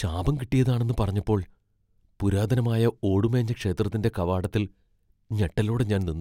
ശാപം കിട്ടിയതാണെന്ന് പറഞ്ഞപ്പോൾ പുരാതനമായ ഓടുമേഞ്ഞ ക്ഷേത്രത്തിന്റെ കവാടത്തിൽ ഞെട്ടലോടെ ഞാൻ നിന്നു.